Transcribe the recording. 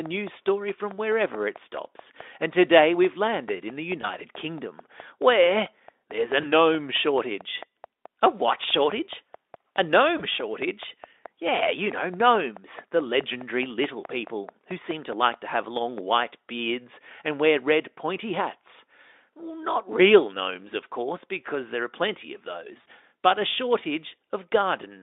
a new story from wherever it stops. And today we've landed in the United Kingdom, where there's a gnome shortage. A what shortage? A gnome shortage? Yeah, you know, gnomes, the legendary little people who seem to like to have long white beards and wear red pointy hats. Well, not real gnomes, of course, because there are plenty of those but a shortage of garden